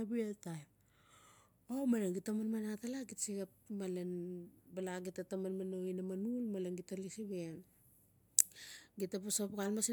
abia taim o malen gita manman atala gita se xap malen bala gita manman malen no inaman uul malen gita lasi we se xap xaleme sin